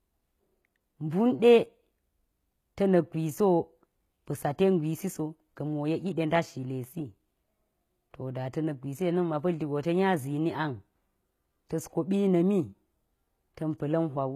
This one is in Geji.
mbun ɗe ta̱ na̱k gwisi wo ba̱sa ten gwisi so, ga̱mi yek yi ɗe ndat zhilesi. To da ta̱ na̱k gwisi ɗe na̱mma pa̱lti go ta̱ nya zini ang ata̱ koɓi na̱ ta̱n pa̱la̱n hwa